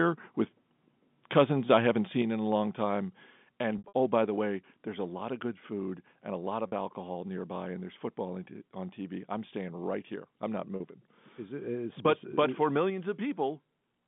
with cousins I haven't seen in a long time, and oh by the way, there's a lot of good food and a lot of alcohol nearby, and there's football on TV. I'm staying right here. I'm not moving. Is it, is, but but for millions of people,